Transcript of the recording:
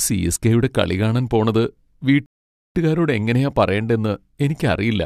സി.എസ്.കെ.യുടെ കളി കാണാൻ പോണത് വീട്ടുകാരോട് എങ്ങനെയാ പറയണ്ടെന്ന് എനിക്കറിയില്ല.